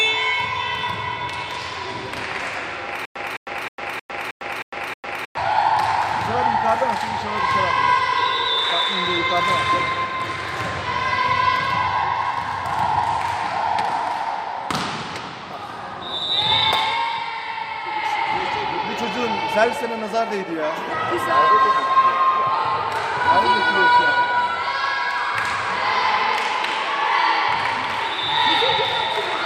Yukarıda mı? Şimdi inşallah dışarı atmış. Bak indi yukarıda mı? Bir çocuğun servisine nazar değdi ya. Güzel. Abi götürüyor şey ya.